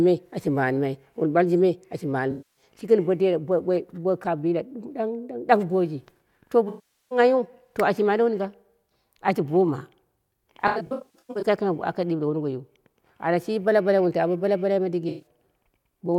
me ashi manɨmai, wun ɓalji me ashi manɨmai shiji gɨn bo dera bo woi bo kabila ɗangm ɗang, ɗang biji. to bo kanghaiyin, to ashi yiman ɗen ɗɨngha, ashi boma, aka do kɨshimi woi kai ɗiura wunduwoi yiu, ana shi bala balai me wunta bo balabalaime dɨgiya bo